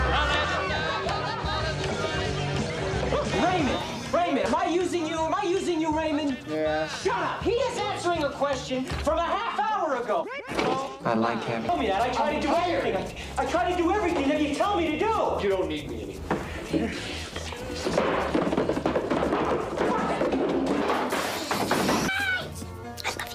Raymond, Raymond, am I using you? Am I using you, Raymond? Yeah. Shut up. He is answering a question from a half hour ago. I like him. Tell me that. I try I'm to do tired. everything. I, I try to do everything that you tell me to do. You don't need me anymore. I love